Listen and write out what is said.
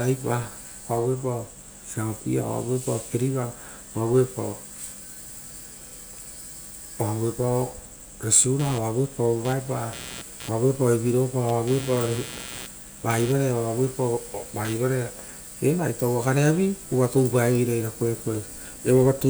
turaipa, oavuepa o eraopa oavuepao periva, oavuepao oavuepao eviropa, oavuepao va i varaia oavuepao vaivaraia eva ita uva gareavi uva tou paeveira eira koekoe evoava